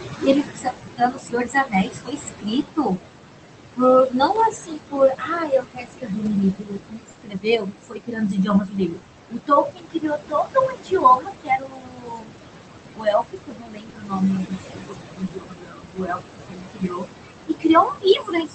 E ele, se eu não me engano, O Senhor dos Anéis foi escrito por, não assim por, ah, eu quero escrever um livro, e escreveu, e foi criando os idiomas do livro. O Tolkien criou todo um idioma que era o o élfico, não lembro o nome em si do, do idioma do, él- do élfico que ele criou, e criou um livro em cima